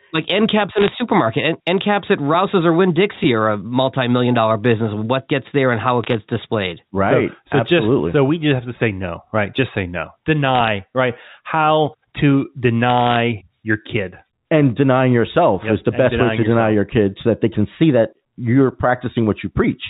like end caps in a supermarket and end caps at Rouse's or Winn Dixie are a multi-million dollar business. What gets there and how it gets displayed. Right. So, so Absolutely. just so we just have to say no, right? Just say no. Deny, right? How to deny your kid. And denying yourself yep. is the and best way to yourself. deny your kid so that they can see that you're practicing what you preach.